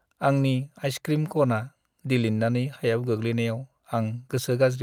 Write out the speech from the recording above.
आंनि आइसक्रिम कनआ दिलिन्नानै हायाव गोग्लैनायाव आं गोसो गाज्रि